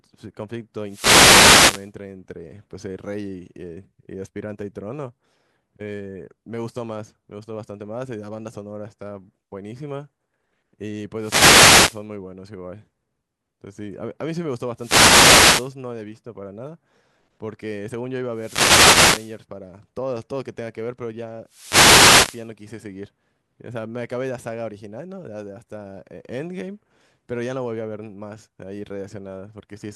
conflicto interno básicamente entre, pues, el rey y, y- y el aspirante al trono. Eh, me gustó más, me gustó bastante más. y La banda sonora está buenísima y pues los actores son, son muy buenos igual. Entonces sí, a, a mí sí me gustó bastante la primera, la dos no la he visto para nada, porque según yo iba a ver todas las Avengers para todas, todo que tenga que ver, pero ya son tantas que ya no quise seguir. O sea, me acabé la saga original, ¿no? La de hasta eh, Endgame, pero ya no volví a ver más ahí relacionadas, porque sí